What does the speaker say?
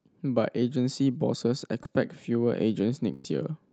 but agency bosses expect fewer agents next year